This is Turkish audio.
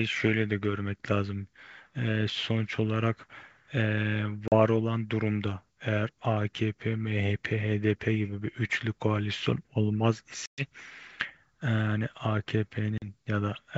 şöyle de görmek lazım. E, sonuç olarak e, var olan durumda eğer AKP, MHP, HDP gibi bir üçlü koalisyon olmaz ise e, yani AKP'nin ya da